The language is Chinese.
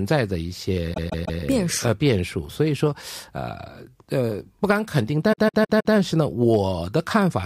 在着一些变数，呃，变数，所以说，呃，呃，不敢肯定，但是呢，我的看法